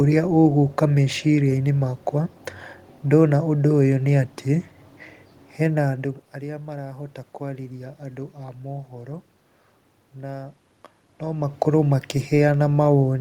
ũrĩa ũgũka meciria-inĩ makwa, ndona ũndũ ũyũ nĩ atĩ, hena andũ arĩa marahota kwarĩria andũ a mohoro, na no makorwo makĩheana mawoni